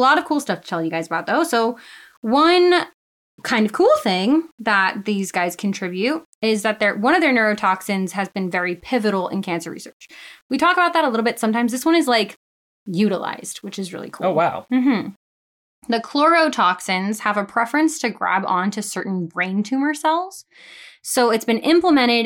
lot of cool stuff to tell you guys about though. So one kind of cool thing that these guys contribute is that their one of their neurotoxins has been very pivotal in cancer research. We talk about that a little bit sometimes. This one is like utilized, which is really cool. Oh wow. Mm-hmm. The chlorotoxins have a preference to grab onto certain brain tumor cells. So it's been implemented